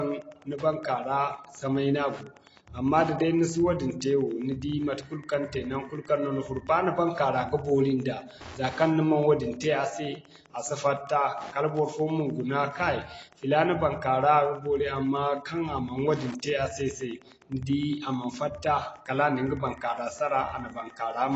ni baŋkaara samay no a go. Amma da'day ni si wadin te wo ni di matekul kaŋ te naŋgu kulu kaŋ ni furo ba ni baŋkaara ga boori nda za kaŋ ni man wadin te a se, a si fatta kala barfo ma guna kay filana baŋkaara a ga boori amma kaŋ a man wadin te a se'se ni di a man fatta kala a na ɲga baŋkaara sara, a na baŋkaara